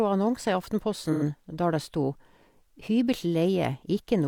annonser i Aftenposten der det stod Hybel til leie, ikke